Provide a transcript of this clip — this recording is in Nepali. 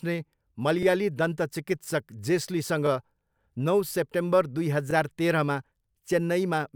बस्ने मलयाली दन्तचिकित्सक जेस्लीसँग नौ सेप्टेम्बर दुई हजार तेह्रमा चेन्नईमा